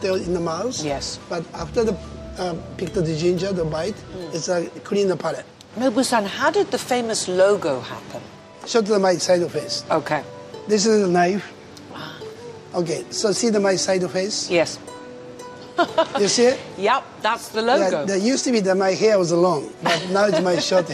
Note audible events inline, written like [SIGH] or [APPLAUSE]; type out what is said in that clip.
still in the mouth. Yes. But after the uh, of the ginger, the bite, mm. it's a clean the palate. Nobu-san, how did the famous logo happen? Show to the my side of face. Okay. This is a knife. Ah. Okay, so see the my side of face? Yes. you see it? [LAUGHS] Yep, that's the logo. That, there used to be that my hair was long, but now it's my short